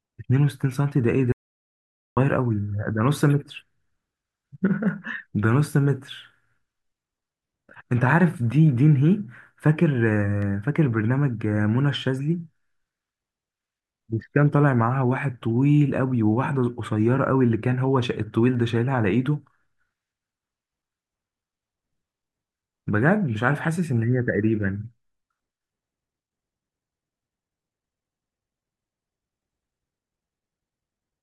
62 سنتي ده ايه ده صغير قوي ده نص متر ده نص متر انت عارف دي دي نهي فاكر آه، فاكر برنامج آه، منى الشاذلي مش كان طالع معاها واحد طويل قوي وواحده قصيره قوي اللي كان هو شا... الطويل ده شايلها على ايده بجد مش عارف حاسس ان هي تقريبا